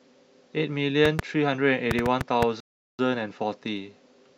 eight million three hundred eighty one thousand and forty